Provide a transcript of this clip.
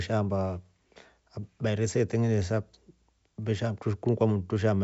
shaamba ni baresa etengenesa kunu kwamotru twe shaamba